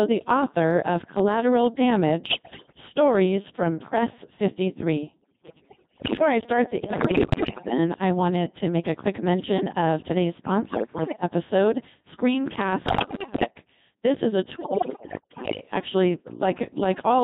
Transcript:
the author of Collateral Damage Stories from Press 53. Before I start the interview with Kevin, I wanted to make a quick mention of today's sponsor for the episode, Screencast-O-Matic. This is a tool that I actually like like all